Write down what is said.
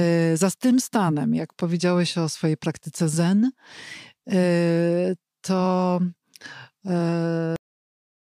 y, za tym stanem, jak powiedziałeś o swojej praktyce zen, y, to, przypuszczam,